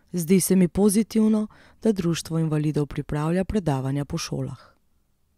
Zdi se mi pozitivno, da društvo invalidov pripravlja predavanja po šolah.